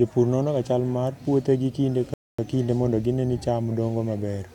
Jopur nonoga chal mar puothegi kinde ka kinde mondo gine ni cham dongo maber.